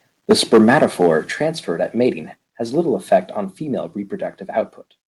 The spermatophore transferred at mating has little effect on female reproductive output.